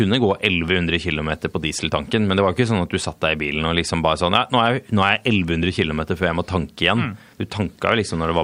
kunne gå 1100 km på dieseltanken, men det var ikke sånn at du satt deg i bilen og liksom bare sånn nå er, jeg, nå er jeg 1100 km før jeg må tanke igjen. Mm. Du tanka jo liksom når det var